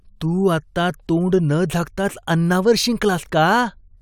तू आत्ता तोंड न झाकताच अन्नावर शिंकलास का?